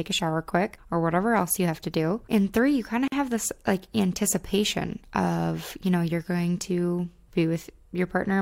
take a shower quick or whatever else you have to do. And three, you kind of have this like anticipation of, you know, you're going to be with your partner and